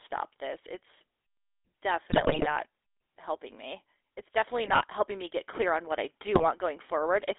stop this it's definitely not helping me it's definitely not helping me get clear on what I do want going forward. It's